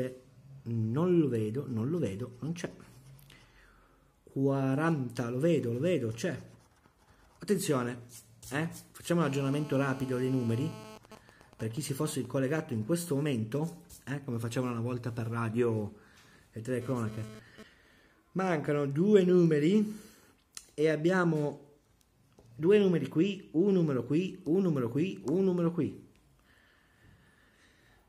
non lo vedo, non lo vedo, non c'è. 40, lo vedo, lo vedo, c'è. Attenzione, eh? facciamo un aggiornamento rapido dei numeri. Per chi si fosse collegato in questo momento, eh? come facevano una volta per radio e telecronache, mancano due numeri e abbiamo due numeri qui, un numero qui, un numero qui, un numero qui.